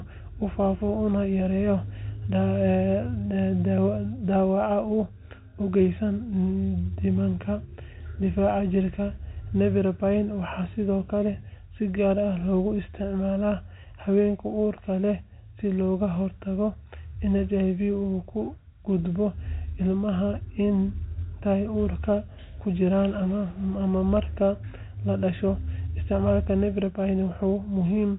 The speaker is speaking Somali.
u faafo una yareeyo dhaawaca uu u geysto nidaamka difaaca jirka. Nevirapine waxaa sidoo kale si gaar ah loogu isticmaalaa haweenka uurka leh si looga hortago in HIV uu u gudbo ilmaha inta uu uurka ku jiro ama marka la dhasho. Isticmaalka nevirapine wuxuu muhiim